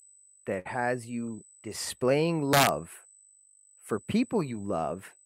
that has you displaying love for people you love